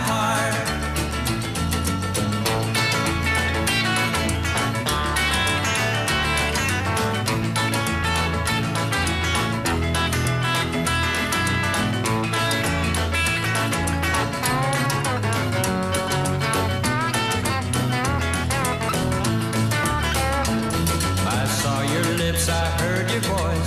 heard your voice.